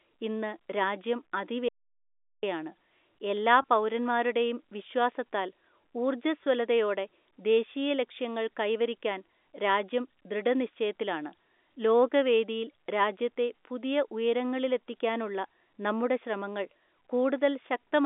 ഇന്ന് രാജ്യം അതിവേഗം നീങ്ങുകയാണ് എല്ലാ പൗരന്മാരുടെയും വിശ്വാസത്താൽ ഊര്‍ജ്ജസ്വലതയോടെ, ദേശീയ ലക്ഷ്യങ്ങൾ കൈവരിക്കാൻ രാജ്യം ദൃഢനിശ്ചയത്തിലാണ്, ലോക വേദിയിൽ രാജ്യത്തെ പുതിയ ഉയരങ്ങളിലെത്തിക്കാനുള്ള നമ്മുടെ ശ്രമങ്ങൾ കൂടുതൽ